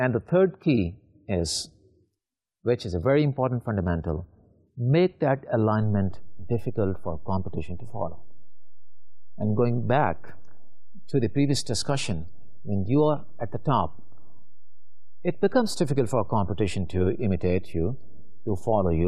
And the third key is, which is a very important fundamental, make that alignment difficult for competition to follow. And going back to the previous discussion, when you are at the top, it becomes difficult for competition to imitate you, to follow